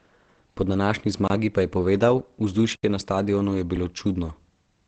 Po današnji zmagi pa je povedal: 'Vzdušje na stadionu je bilo čudno.